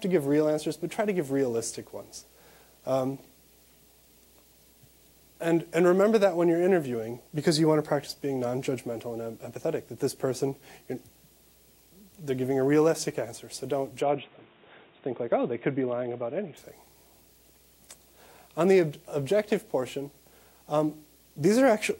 to give real answers, but try to give realistic ones. Um, and, and remember that when you're interviewing, because you want to practice being non judgmental and empathetic, that this person, they're giving a realistic answer, so don't judge them. Just think like, oh, they could be lying about anything. On the ob- objective portion, um, these are actually